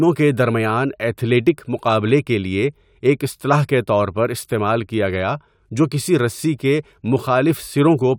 کے درمیان ایتھلیٹک مقابلے کے لیے ایک اصطلاح کے طور پر استعمال کیا گیا جو کسی رسی کے مخالف سروں کو